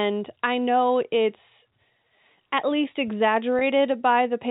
And I know it's at least exaggerated by the